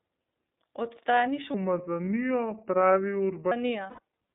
Odstraniš umazanijo, pravi Urbanija.